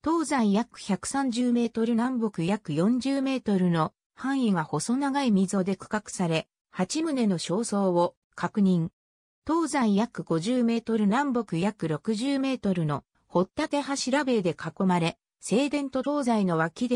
東西約130メートル南北約40メートルの範囲が細長い溝で区画され、8棟の焦燥を確認。東西約50メートル南北約60メートルの掘ったて柱塀で囲まれ、正殿と東西の脇